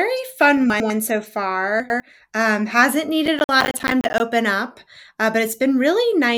fun one so far. Um, hasn't needed a lot of time to open up, uh, but it's been really nice